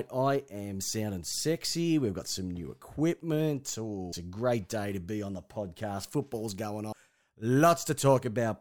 I am sounding sexy. We've got some new equipment. Oh, it's a great day to be on the podcast. Football's going off. Lots to talk about.